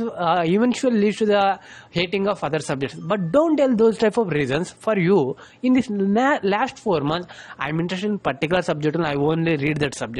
uh, eventually leads to the hating of other subjects. But don't tell those type of reasons for you. In this na- last four months, I'm interested in particular subject and I only read that subject.